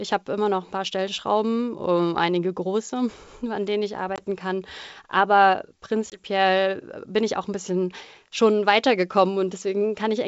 Ich habe immer noch ein paar Stellschrauben, um einige große, an denen ich arbeiten kann. Aber prinzipiell bin ich auch ein bisschen schon weitergekommen und deswegen kann ich